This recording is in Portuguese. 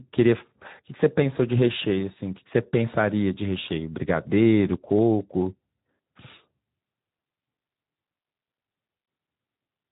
queria. O que que você pensou de recheio, assim? O que que você pensaria de recheio? Brigadeiro, coco?